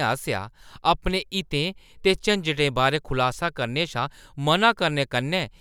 आसेआ अपने हितें दे झंजटें बारै खुलासा करने शा म'ना करने कन्नै